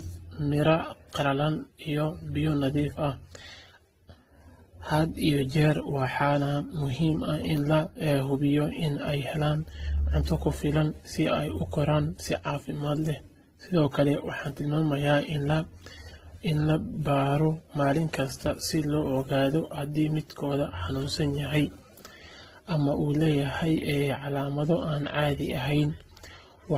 miraha qalalan iyo biyo nadiif ah had iyo jeer waxaana muhiim ah in la hubiyo in ay helaan cunto ku filan si ay u koraan si caafimaad leh sidoo kale waxaan tilmaamayaa in la baadho maalin kasta si loo ogaado haddii midkood xanuunsan yahay ama uu leeyahay calaamado aan caadi ahayn